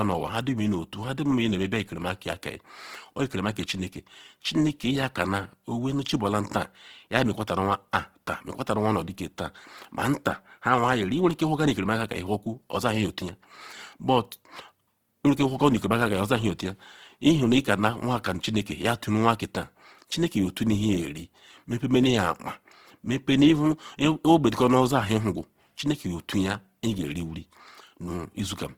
nu onwa nha dum inotu bia ikerama kia aka obee ikera ma ke chineke, chineke iya kani owee nu chibule taa nu ya mekwatan anwa kpa mekwatari anwa onodi ke taa nu nha anwa keri. Iweruike whorga nu ikereama ke aka ke owe nhe iyotuya but ihe nu ikanu chineke nu yanwa tun anwa ke taa chineke yeotune nhe iyeri mepemene akpa mepene ogbe obeoikor nu ozabhe ihuqu chineke yetuga nhe iyeri wuri nu isukam.